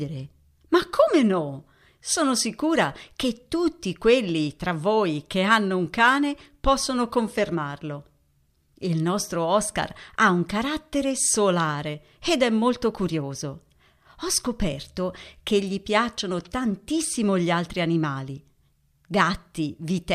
Ma come no? Sono sicura che tutti quelli tra voi che hanno un cane possono confermarlo. Il nostro Oscar ha un carattere solare ed è molto curioso. Ho scoperto che gli piacciono tantissimo gli altri animali. Gatti,